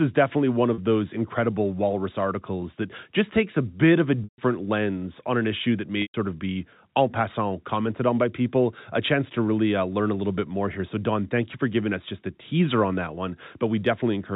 is definitely one of those incredible walrus articles that just takes a bit of a different lens on an issue that may sort of be en passant commented on by people, a chance to really uh, learn a little bit more here. So, Don, thank you for giving us just a teaser on that one. But we definitely encourage